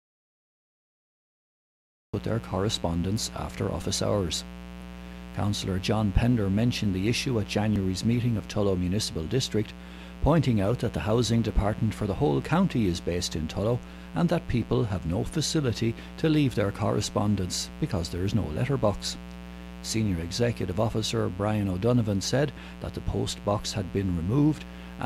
put their correspondence after office hours. Councillor John Pender mentioned the issue at January's meeting of Tullow Municipal District, pointing out that the housing department for the whole county is based in Tullow and that people have no facility to leave their correspondence because there is no letterbox. Senior Executive Officer Brian O'Donovan said that the post box had been removed